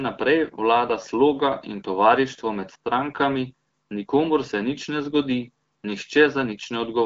naprej vlada sloga in tovarištvo med strankami, nikomur se nič ne zgodi, nihče za nič ne